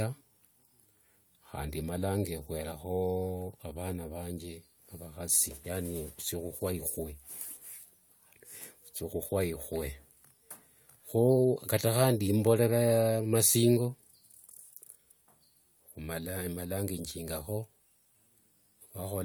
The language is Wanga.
handi malanga handi emalanga khwerera avana vanje vakhasi, yani engusia khukhwa ikhwe. kho kata khandi imborera masingo emalanga njingakho. Khwakhola